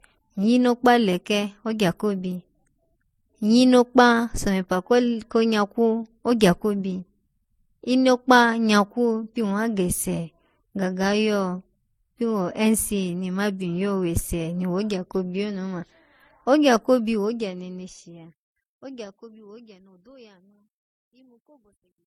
nyyinokpa leke ogya ko obi, nyyinokpa somepa ko ko nyakwu ogya ko obi inokpa yakwu pin wa gese gaga yo pin wo nce ni nmma byi nyyo wese ni wogya ko obi yo ni oma ogya ko obi wogya neneshi ya, ogya ko obi wogya nodo yanu imu ko bose